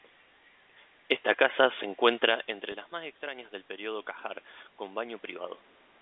Esta casa se encuentra entre las más extrañas del período Qajar con baño privado.